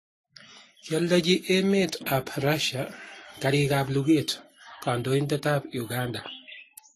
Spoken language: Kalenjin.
kioldochi emet ab russia karik ab luget kandoindet ab uganda